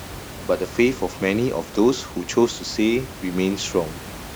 but the faith of many of those who chose to say remains strong